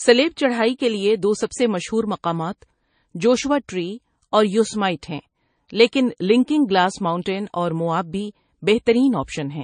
سلیب چڑھائی کے لیے دو سب سے مشہور مقامات جوشوا ٹری اور یوسمائٹ ہیں، لیکن لِکنگ گلاس ماؤنٹین اور موآب بھی بہترین آپشن ہیں۔